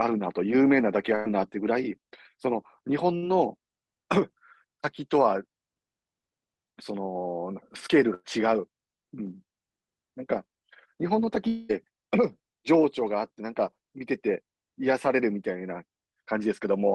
あるなと、有名なだけあるなってぐらい、その、日本の 滝とは、その、スケールが違う。うん。なんか、日本の滝て、情緒があって、なんか、見てて、癒されるみたいな感じですけども、